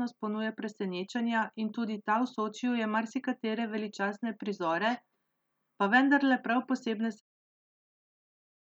ponuja presenečenja in tudi ta v Sočiju je marsikatere veličastne prizore, pa vendarle prav posebne senzacije ni bilo.